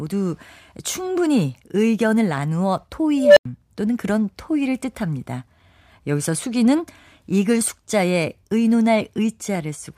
모두 충분히 의견을 나누어 토의함 또는 그런 토의를 뜻합니다. 여기서 수기는 이을 숙자에 의논할 의자를 쓰고요.